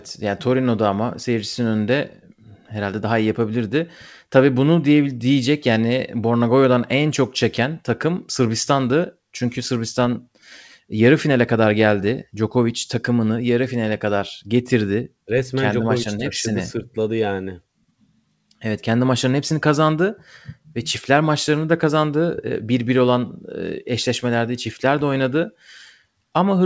yani Torino'da ama seyircisinin önünde herhalde daha iyi yapabilirdi. Tabi bunu diye, diyecek yani Bornagoyo'dan en çok çeken takım Sırbistan'dı. Çünkü Sırbistan yarı finale kadar geldi. Djokovic takımını yarı finale kadar getirdi. Resmen kendi Djokovic hepsini sırtladı yani. Evet kendi maçlarının hepsini kazandı ve çiftler maçlarını da kazandı. 1-1 ee, olan e, eşleşmelerde çiftler de oynadı. Ama